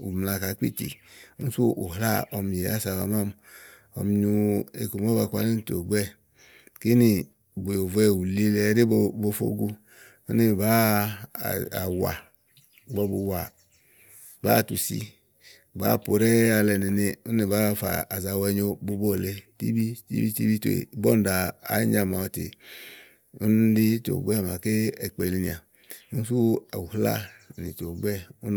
ù mla kàá kpitì úni súù ùhláa úni ɔmi yè kása ɔmi, wa mámi ɔmi nyu iku ma ówó ba kpalí ni tògbɛ́ɛ̀ kínì bùyòvoè ùli le ɛɖí bo bo fo gu úni bàáa àwà, ígbɔ bu wàà, bàáa tu si bàáa po ɖɛ́ɛ́ alɛ nèene úni bàáa fà àza wɛnyo bubo lèe tíbí tíbí tíbí tè ígbɔ úni ɖo á nya màaɖu tè úni ɖí tògbɛ́ɛ màa èkpelinìà úni sú ùhláa nì tò gbɛ́ɛ úni